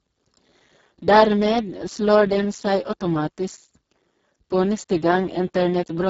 Dermed slår den seg automatisk på neste gang internettbrukeren